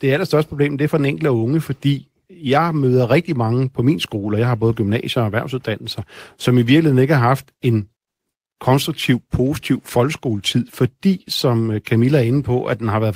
det allerstørste problem, det er for den enkelte unge, fordi jeg møder rigtig mange på min skole, og jeg har både gymnasier og erhvervsuddannelser, som i virkeligheden ikke har haft en konstruktiv, positiv folkeskoletid, fordi, som øh, Camilla er inde på, at den har været for